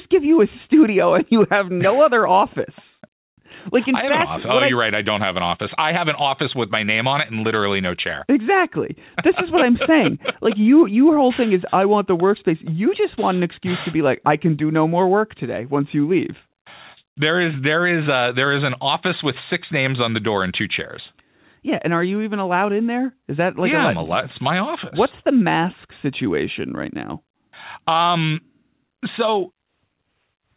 give you a studio and you have no other office. Like in fact, oh, you're right. I don't have an office. I have an office with my name on it and literally no chair. Exactly. This is what I'm saying. Like you, your whole thing is I want the workspace. You just want an excuse to be like, I can do no more work today once you leave. There is there is uh there is an office with six names on the door and two chairs. Yeah, and are you even allowed in there? Is that like yeah, a, I'm It's my office. What's the mask situation right now? Um, so